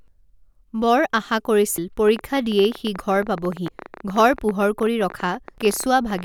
বৰ আশা কৰিছিল পৰীক্ষা দিয়েই সি ঘৰ পাবহি ঘৰ পোহৰ কৰি ৰখা কেঁচুৱা